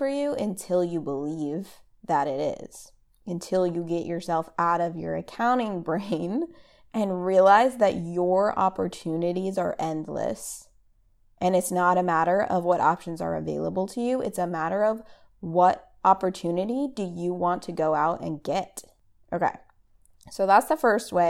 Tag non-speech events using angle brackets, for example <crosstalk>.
for you until you believe that it is, until you get yourself out of your accounting <laughs> brain and realize that your opportunities are endless. And it's not a matter of what options are available to you, it's a matter of what opportunity do you want to go out and get? Okay, so that's the first